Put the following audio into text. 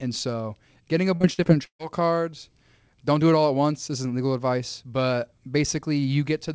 and so getting a bunch of different travel cards, don't do it all at once. This isn't legal advice, but basically, you get to